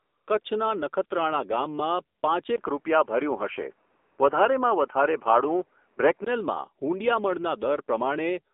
કચ્છના નખત્રાણા ગામમાં, પાંચેક રૂપિયા ભર્યું હશે, વધારેમાં વધારે ભાડું, બ્રેકનેલમાં હૂંડિયામણના દર પ્રમાણે,